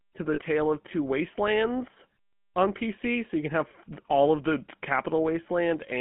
to the Tale of Two Wastelands on PC, so you can have all of the Capital Wasteland